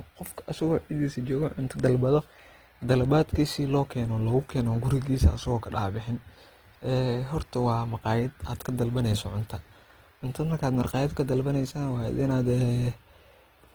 isago xafadisa jogo logu keno cunto horta waa maqayad cuntadha marka maqayada kalbato